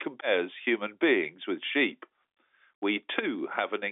compares human beings with sheep. We too have an